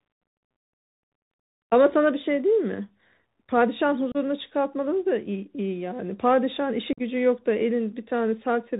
Ama sana bir şey değil mi? Padişahın huzuruna çıkartmaları da iyi, iyi yani. Padişahın işi gücü yok da elin bir tane serserisi